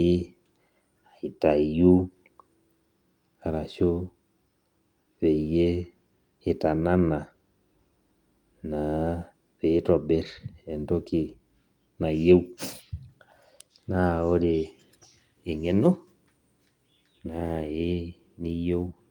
aitau arashu peyie itanana na pitobir entoki nayieu na ore engeno nai niyieu